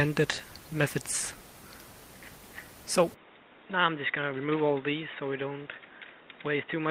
methods. So now I'm just gonna remove all these so we don't waste too much